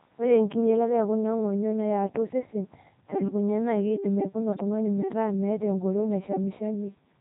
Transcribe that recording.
Ore enkinyalata e kuna nyong'o yaatua osesen telukunya naa keidim aikuna oltung'ani meta meeta engolon naishamishamie.